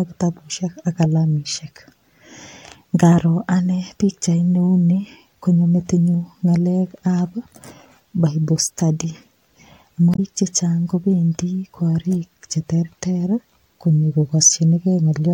kitabusiek ak kalamisiek, ngaro ane pikchait neu ni, konyo metinyu ngalekab bible study, amun piik che chang kobendi gorik che terter ii, konyokokasyinikei ngolyotab